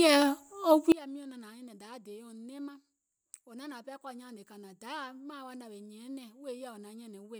yèɛ wo wùìya miɔ̀ŋ naŋ nȧaŋ nyɛ̀nɛ̀ŋ dayȧ deeyèuŋ nɛɛmaŋ, wò naŋ nȧaŋ pɛɛ kɔ̀ nyàànè kȧnȧ dayàa, maȧŋ wa nȧwèè nyɛɛnɛ̀ŋ wèè yèɛ naŋ nyɛ̀nɛ̀ŋ weèim,